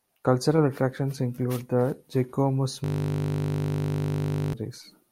Cultural attractions include the Jacobusmolen galleries.